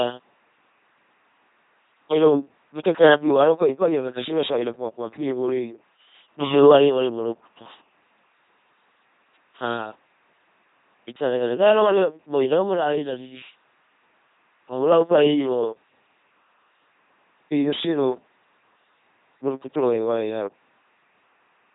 oirau betekaarapiu- haa'aroo eipa'oo a bai kasiba sa oira pu'apu'apiehe boorii roheoarei oo'ore bo rukutu. Ha ita regaregaea roo'ore bo irauhara airari, o hura'upa ii'oo ii husiroo bo rukutu roheoareha.